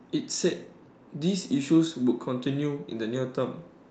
IT said these issues would continue in the near term